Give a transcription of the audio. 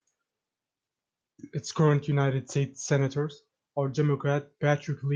Its current United States Senators are Democrat Patrick